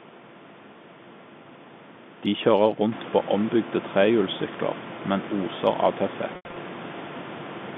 De kjører rundt på ombygde trehjulssykler, men oser av tøffhet.